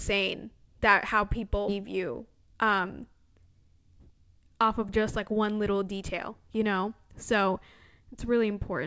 insane that how people you um off of just like one little detail, you know? So it's really important.